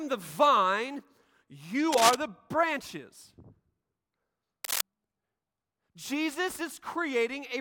the vine, you are the branches. Jesus is creating a